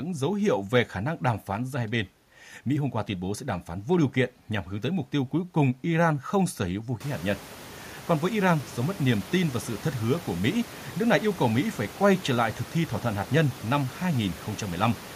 dấu hiệu về khả năng đàm phán giữa hai bên. Mỹ hôm qua tuyên bố sẽ đàm phán vô điều kiện nhằm hướng tới mục tiêu cuối cùng Iran không sở hữu vũ khí hạt nhân. Còn với Iran, do mất niềm tin và sự thất hứa của Mỹ, nước này yêu cầu Mỹ phải quay trở lại thực thi thỏa thuận hạt nhân năm 2015,